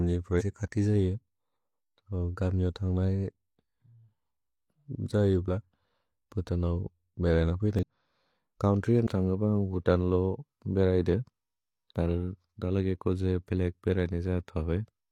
गमिने प्रैसे खति जै या। तौ गमिने थन्ग् नै जा युप्ल भुतनौ मेरे न पुइत् छोउन्त्र्य् थन्ग् नै ब भुतनौ मेरे नै जै या। तौ द लगि कोजे बेलेगेकु मेरे नै जै या थौ है।